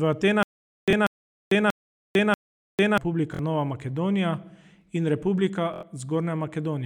V Atenah Republika Nova Makedonija in Republika Zgornja Makedonija.